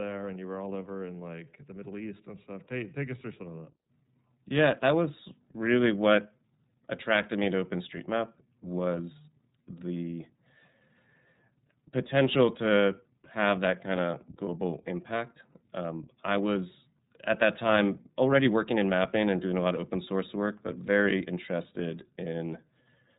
there. And you were all over in like the Middle East and stuff. Take, take us through some of that. Yeah, that was really what attracted me to OpenStreetMap was the potential to have that kind of global impact. Um, I was at that time already working in mapping and doing a lot of open source work, but very interested in